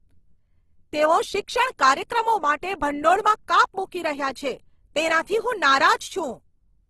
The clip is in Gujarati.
તેઓ શિક્ષણ કાર્યક્રમો માટે ભંડોળમાં કાપ મૂકી રહ્યા છે તેનાથી હું નારાજ છું.